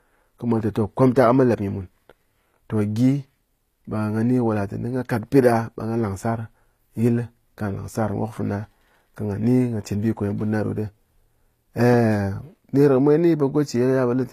kɨ mwa té toh komtak a mat lap nyi mun, toh gyi ɓe gha ni ko latɨné gha kat pida be gha langsar yil ka lang sar wok féna ko gha ni gha chin bi koye ɓút na rot ner mwen ɓe goce yaɓe le